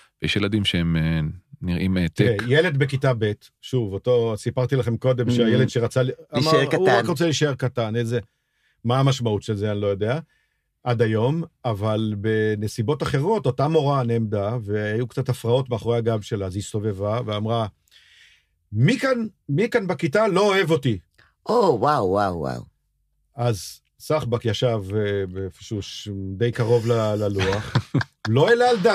ויש ילדים שהם אה, נראים העתק. אה, ילד בכיתה ב', שוב, אותו, סיפרתי לכם קודם mm. שהילד שרצה, אמר, הוא רק רוצה להישאר קטן, איזה, מה המשמעות של זה, אני לא יודע, עד היום, אבל בנסיבות אחרות, אותה מורה נעמדה, והיו קצת הפרעות מאחורי הגב שלה, אז היא הסתובבה ואמרה, מי כאן, מי כאן בכיתה לא אוהב אותי? או, oh, וואו, וואו, וואו. אז סחבק ישב איפשהו אה, די קרוב ללוח, לא העלה על